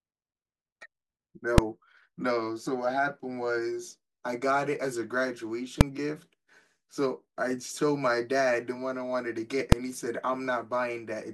no, no. So, what happened was I got it as a graduation gift. So, I told my dad the one I wanted to get, and he said, I'm not buying that.